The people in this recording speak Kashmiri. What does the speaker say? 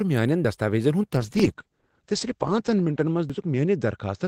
میانین دستاویزن ہُند تصدیق تہٕ صرف پانژن منٹن منٛز دِژكھ میانِس درخاستس